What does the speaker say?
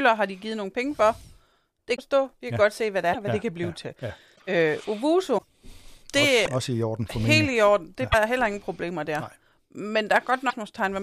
har de givet nogle penge for, det forstå. Vi kan ja. godt se, hvad det er, og hvad ja, det kan blive ja, til. Ja. Øh, Uvuso, det også, også i orden for Helt i orden. Det, ja. er heller ingen problemer der. Nej. Men der er godt nok spørgsmålstegn ved